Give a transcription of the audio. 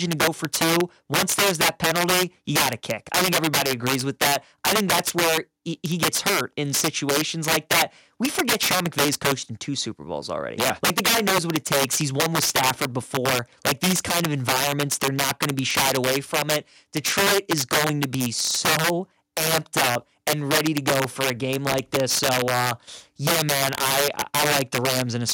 to go for two. Once there's that penalty, you got to kick. I think everybody agrees with that. I think that's where he gets hurt in situations like that. We forget Sean McVay's coached in two Super Bowls already. Yeah. Like the guy knows what it takes. He's won with Stafford before. Like these kind of environments, they're not going to be shied away from it. Detroit is going to be so amped up and ready to go for a game like this. So uh, yeah, man, I I like the Rams in a